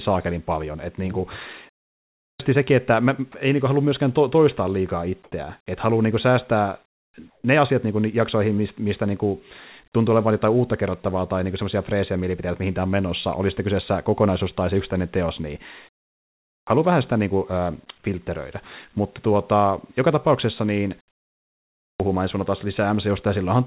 saakelin paljon, että niinku, näytti sekin, että mä, ei niinku halua myöskään to, toistaa liikaa itseä, että haluaa niinku säästää ne asiat niinku jaksoihin, mistä, mistä niinku tuntuu olevan jotain uutta kerrottavaa tai niinku semmoisia freesejä mielipiteitä, mihin tämä on menossa, oli sitten kyseessä kokonaisuus tai se yksittäinen teos, niin haluan vähän sitä niin kuin, äh, filteröidä. Mutta tuota, joka tapauksessa niin puhumaan ensi taas lisää MCUsta, ja silloinhan on